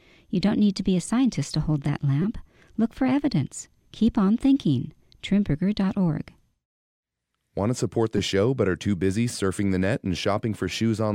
You don't need to be a scientist to hold that lamp. Look for evidence. Keep on thinking. Trimberger.org. Want to support the show but are too busy surfing the net and shopping for shoes